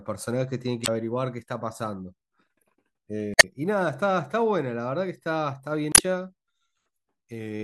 personajes tienen que averiguar qué está pasando. Eh, y nada, está, está buena, la verdad que está, está bien hecha, eh,